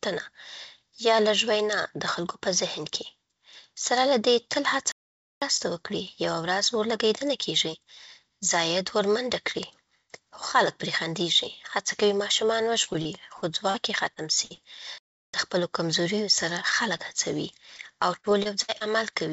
یا لږه وینا د خلکو په ذهن کې. سره له دې، تل هڅه مرسته وکړي. یوه ورځ، اورلګیدنه کیږي، زاید ور منډه کړي، خو خلک پرې خندېږي. هڅه کوي ماشومان وژغوري، خو ځواک یې ختم سي. د خپلو کمزوریو سره، خلک هڅوي، او ټول یوځای عمل کوي.